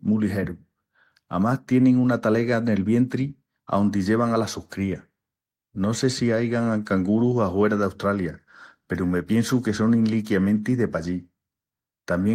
mu ligerus. Amás, tienin una talega nel vientri ondi llevan alas sus crías. No sé si aigan cangurus ahuera d'Australia peru me piensu que sonin liquiamenti de pallí. Tamién